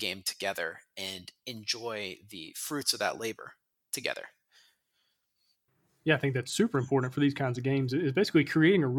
game together and enjoy the fruits of that labor together. Yeah, I think that's super important for these kinds of games is basically creating a